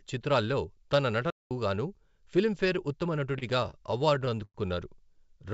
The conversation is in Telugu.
చిత్రాల్లో తన నటనకు గాను ఫిలింఫేర్ ఉత్తమ నటుడిగా అవార్డు అందుకున్నారు,